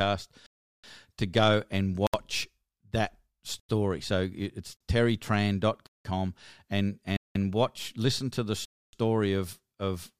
to go and watch that story. So it's terrytran.com and and watch, listen to the story of of